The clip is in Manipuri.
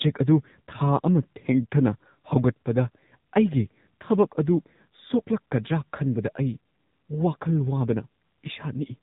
ꯄ꯭ꯔꯣꯖꯦꯛ ꯑꯗꯨ ꯊꯥ ꯑꯃ ꯊꯦꯡꯊꯅ ꯍꯧꯒꯠꯄꯗ, ꯑꯩꯒꯤ ꯊꯕꯛ ꯑꯗꯨ ꯁꯣꯛꯂꯛꯀꯗ꯭ꯔ ꯈꯟꯕꯗ ꯑꯩ ꯋꯥꯈꯜ ꯋꯥꯕꯅ ꯏꯁꯥ ꯅꯤꯛꯏ꯫